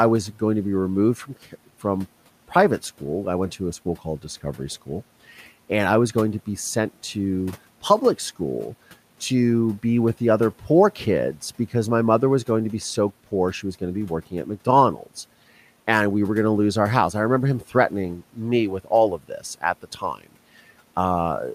I was going to be removed from, from private school. I went to a school called Discovery School, and I was going to be sent to public school to be with the other poor kids because my mother was going to be so poor she was going to be working at McDonald's and we were going to lose our house. I remember him threatening me with all of this at the time. Uh,